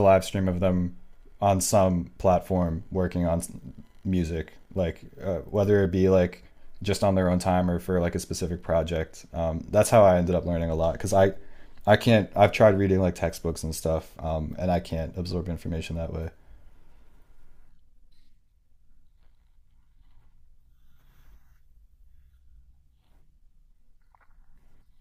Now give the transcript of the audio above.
live stream of them on some platform working on s- music, like uh, whether it be like just on their own time or for like a specific project. Um, that's how I ended up learning a lot because I I can't I've tried reading like textbooks and stuff, um, and I can't absorb information that way.